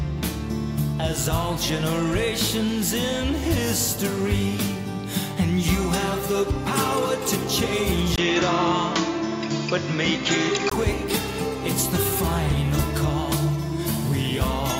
as all generations in history. And you have the power to change it all, but make it quick, it's the final call.